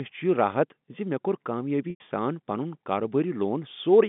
مےٚ چھُ یہ راحت ز مےٚ کوٚر کامیٲبی سان پنُن کاربٲرۍ لون سورُے